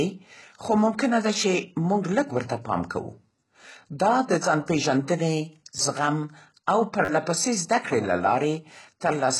دی، خو ممکنه ده چې موږ لږ ورته پام کوو. دا د ځان‌پېژندنې، زغم، او پرله‌پسې زده‌کړې له لارې تر لاسه